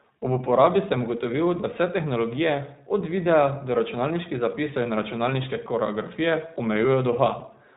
Ob uporabi sem ugotovil, da vse tehnologije, od videa do računalniških zapisov in računalniške koreografije omejujejo duha,